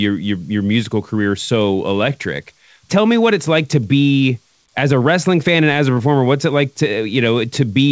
your your your musical career so electric. Tell me what it's like to be as a wrestling fan and as a performer. What's it like to you know to be